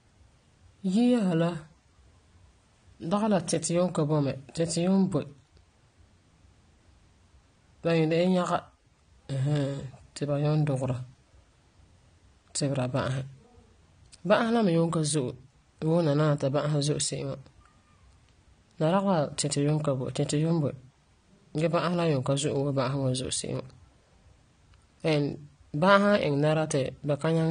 Yia sa la dagi la titɔ yuun ka boi mɛ. Titɔ yuun boi. Ba yuun de la yɛga ɛɛn hɛɛn. Ti ba yuun dugera tibera ba'asi. Ba'asi la me yuun ka zo'e wuu nananewa ti ba'asi nyaa zo'e se'em wa. La dagi la titɔ yuun ka boi. Titɔ yuun boi ge ba'asi la n yuun ka zo'e wuu ba'asi wa zo'e se'em wa. And bã'a san iŋɛ nɛra ti ba ka nyaŋɛ